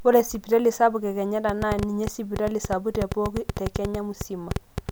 ore sipitali sapuk ekenyatta naa ninye sipitali sapuk tepooki te kenya musima